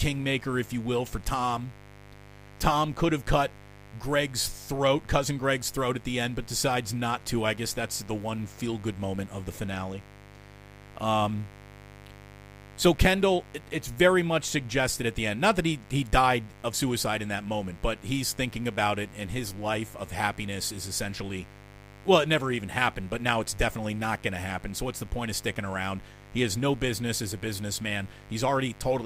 kingmaker, if you will, for Tom. Tom could have cut Greg's throat, cousin Greg's throat at the end, but decides not to. I guess that's the one feel good moment of the finale. Um, so Kendall, it, it's very much suggested at the end. Not that he he died of suicide in that moment, but he's thinking about it, and his life of happiness is essentially well, it never even happened, but now it's definitely not going to happen. So what's the point of sticking around? He has no business as a businessman. He's already totally